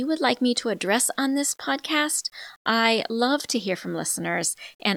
you would like me to address on this podcast, I love to hear from listeners and